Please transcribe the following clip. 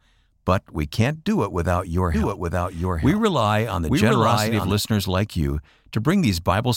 But we can't do it without your help. We rely on the generosity of listeners like you to bring these Bible